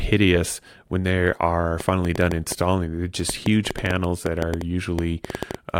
hideous when they are finally done installing. They're just huge panels that are usually